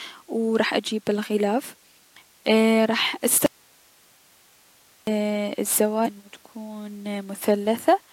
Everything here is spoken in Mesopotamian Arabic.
راح استخدم الزواية انو تكون مثلثة